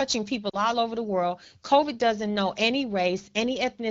touching people all over the world. COVID doesn't know any race, any ethnicity.